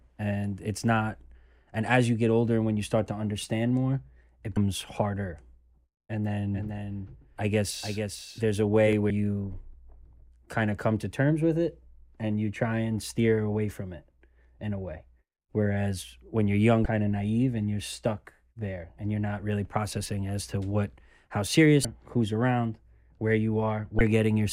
and it's not and as you get older and when you start to understand more, it becomes harder. And then I guess there's a way where you kind of come to terms with it and you try and steer away from it in a way. Whereas when you're younger, kind of naive and you're stuck there and you're not really processing as to what, how serious who's around, where you are, what you're getting